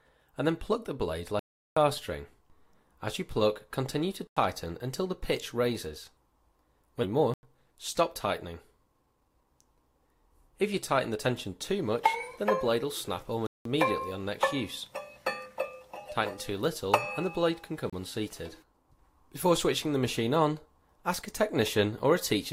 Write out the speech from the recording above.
and then pluck the blade like guitar string. As you pluck, continue to tighten until the pitch raises. When anymore, stop tightening. If you tighten the tension too much, then the blade will snap almost immediately on next use. Tighten too little and the blade can come unseated. Before switching the machine on, ask a technician or a teacher